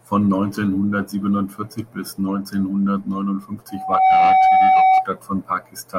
Von neunzehn-hundert-siebundvierzig bis neunzehn-hundert-neunundfünfzig war Karatschi die Hauptstadt von Pakistan.